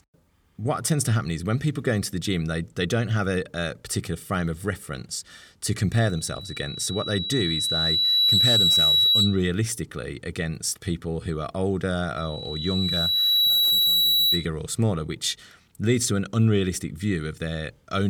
what tends to happen is when people go into the gym, they, they don't have a, a, particular frame of reference to compare themselves against. So, what they do is they compare themselves unrealistically against people who are older or, or younger, uh, sometimes even bigger or smaller, which leads to an unrealistic view of their own